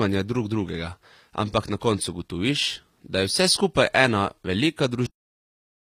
drug drugega, ampak na koncu ugotoviš, da je vse skupaj ena velika družina,